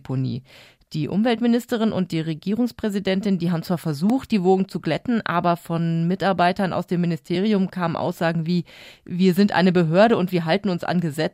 Deponie die Umweltministerin und die Regierungspräsidentin, die haben zwar versucht, die Wogen zu glätten, aber von Mitarbeitern aus dem Ministerium kamen Aussagen wie, wir sind eine Behörde und wir halten uns an Gesetze